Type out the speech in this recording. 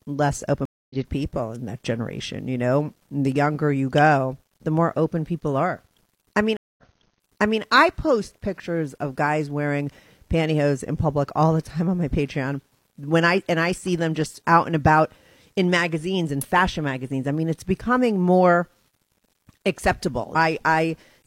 less open minded people in that generation, you know? And the younger you go, the more open people are. I mean, I post pictures of guys wearing pantyhose in public all the time on my Patreon when I and I see them just out and about in magazines and fashion magazines. I mean, it's becoming more acceptable. I, I